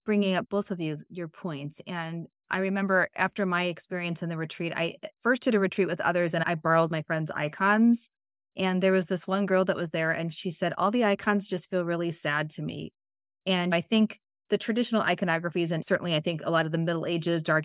bringing up both of you your points and I remember after my experience in the retreat, I first did a retreat with others and I borrowed my friend's icons. And there was this one girl that was there and she said, All the icons just feel really sad to me. And I think the traditional iconographies, and certainly I think a lot of the Middle Ages, Dark